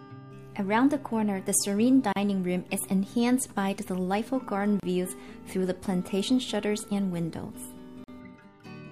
Around the corner, the serene dining room is enhanced by the delightful garden views through the plantation shutters and windows.